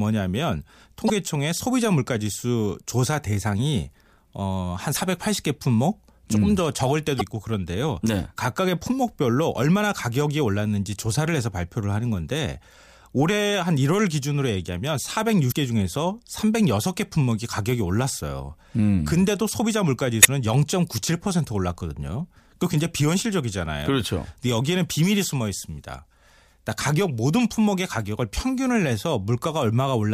뭐냐면 통계청의 소비자 물가지수 조사 대상이 어한 480개 품목 조금 음. 더 적을 때도 있고 그런데요. 네. 각각의 품목별로 얼마나 가격이 올랐는지 조사를 해서 발표를 하는 건데 올해 한 1월 기준으로 얘기하면 460개 중에서 306개 품목이 가격이 올랐어요. 음. 근데도 소비자 물가 지수는 0.97% 올랐거든요. 그 굉장히 비현실적이잖아요. 그렇죠. 근데 여기에는 비밀이 숨어 있습니다. 가격 모든 품목의 가격을 평균을 내서 물가가 얼마가